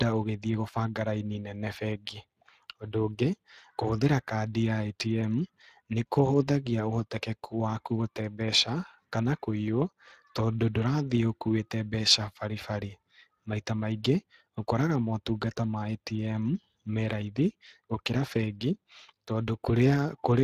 ũgĩthiĩ gũbanga raini nene mbengi. Ũndũ ũngĩ, kũhũthĩra kandi ya ATM nĩ kũhũthagia ũhotekeku waku gũte mbeca kana kũiywo tondũ ndũrathiĩ ũkuĩte mbeca bari bari. Maita maingĩ ũkoraga motungata ma ATM me raithi gũkĩra mbengi, tondũ kũrĩ